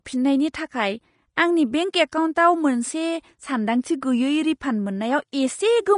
फिदिंहरफिननायनि थाखाय आंनि बेंक एकाउन्टाव मोनसे सानदांथि गैयै रिफान्ड मोन्नायाव एसे